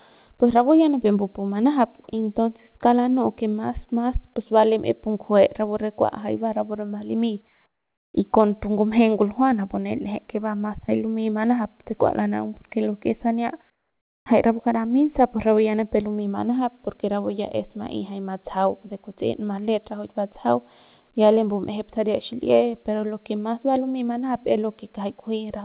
pues rapu ya nipep mbapu manajap entonces kauk lanu'u que mas mas va lem es pu ngujue jay kua va es rapu re mas limi y con pu ngumje nguljua napu ne va l'eje mas jay lumey manajap se kua lanaung porque lo que es sania jay rapu kara minsa pu rapu ya nipepe lumey manajap porque rapu ya es ma'ey jay matsajau de kutsiñma let rajuik batsajau ya lem bum'ejep saria xil'ie pero lo que mas va lumey manajap es lo que jay kunji